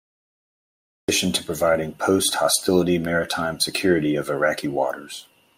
transitioned to providing post hostility maritime security of Iraqi waters.